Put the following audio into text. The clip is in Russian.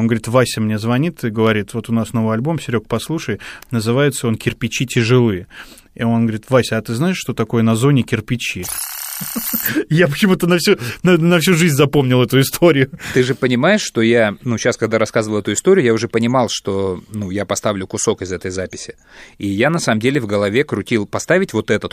он говорит, Вася мне звонит и говорит, вот у нас новый альбом, Серег, послушай, называется он «Кирпичи тяжелые». И он говорит, Вася, а ты знаешь, что такое на зоне кирпичи? Я почему-то на всю, на, на всю жизнь запомнил эту историю. Ты же понимаешь, что я, ну, сейчас, когда рассказывал эту историю, я уже понимал, что, ну, я поставлю кусок из этой записи. И я, на самом деле, в голове крутил, поставить вот этот